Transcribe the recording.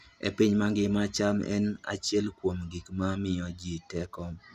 E piny mangima, cham en achiel kuom gik ma miyo ji teko